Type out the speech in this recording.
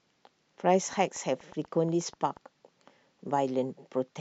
price hikes have frequently sparked violent